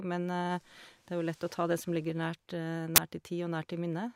Men det er jo lett å ta det som ligger nært nært i tid og nært i minnet.